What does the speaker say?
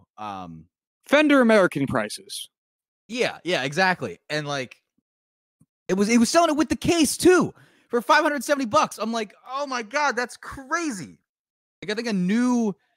um, Fender American prices. Yeah, yeah, exactly. And like, it was he was selling it with the case too for 570 bucks. I'm like, oh my god, that's crazy. Like I think a new